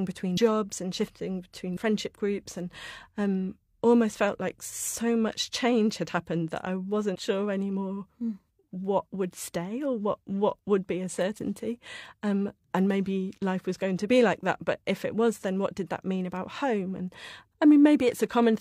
between jobs and shifting between friendship groups and um, almost felt like so much change had happened that I wasn't sure anymore mm. what would stay or what, what would be a certainty. Um, and maybe life was going to be like that. But if it was, then what did that mean about home? And I mean, maybe it's a common